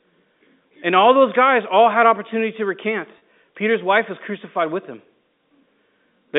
And all those guys all had opportunity to recant. Peter's wife was crucified with him. They